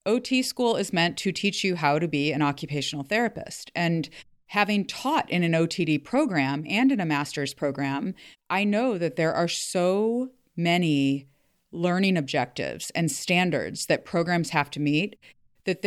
OT school is meant to teach you how to be an occupational therapist. And having taught in an OTD program and in a master's program, I know that there are so many learning objectives and standards that programs have to meet that